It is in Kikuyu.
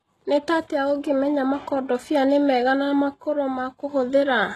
Nĩ tatia ũngĩmenya makondobia nĩ mega na makũrũ ma kũhũthira?